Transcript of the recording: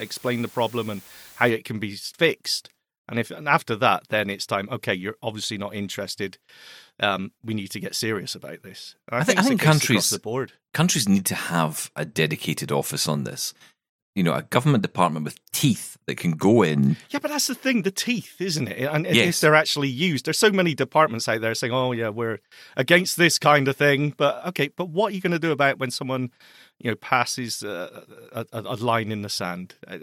explain the problem and how it can be fixed. And if and after that, then it's time. Okay, you're obviously not interested. Um, we need to get serious about this. I, I, think, I think countries countries need to have a dedicated office on this. You know, a government department with teeth that can go in. Yeah, but that's the thing, the teeth, isn't it? And yes. if they're actually used, there's so many departments out there saying, "Oh, yeah, we're against this kind of thing." But okay, but what are you going to do about when someone you know passes a, a, a line in the sand. Uh, uh,